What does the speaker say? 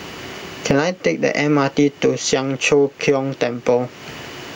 can I take the M R T to Siang Cho Keong Temple